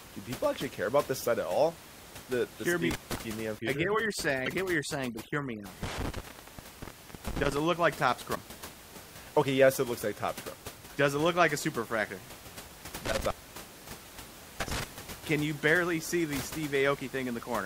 do people actually care about this set at all? The, the hear me, Aoki and the future? I get what you're saying. I get what you're saying, but hear me out here. it look like Topps Chrome? Okay, yes, it looks like Topps Chrome. Does it look like a superfractor? Can you barely see the Steve Aoki thing in the corner?